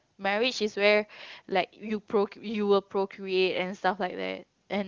marriage is where like you broke you will broke with and stuff like that and